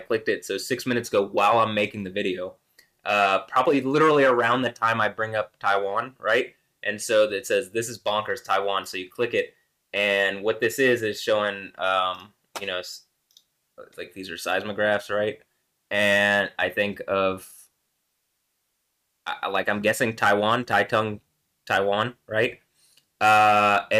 clicked it. So six minutes ago, while I'm making the video, uh, probably literally around the time I bring up Taiwan, right? And so it says this is bonkers Taiwan. So you click it, and what this is is showing, um, you know, like these are seismographs, right? And I think of, like I'm guessing Taiwan, Taitung, Taiwan, right? Uh,